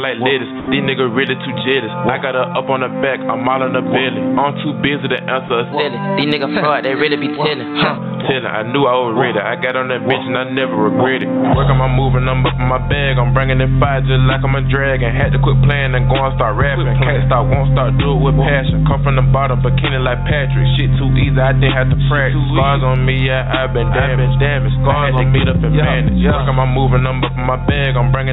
like Whoa. lettuce. These nigga really too jealous. Whoa. I got her up on the back. I'm all on the belly. I'm too busy to answer a silly. These nigga fraud. They really be telling. Huh. Telling, I knew I was ready. I got on that bitch and I never regret it. Work on my moving, I'm up in my bag. I'm bringing it fire just like I'm a dragon. Had to quit playing and go and start rapping. Can't stop, won't start, do it with passion. Come from the bottom, bikini like Patrick. Shit too easy, I didn't have to practice. Scars on me, yeah, I've been damaged. damaged. Scars on me, up and yeah, bandaged. Yeah. Work on my moving, I'm up in my bag. I'm bringing